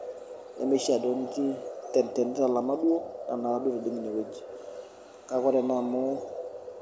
kake ore amu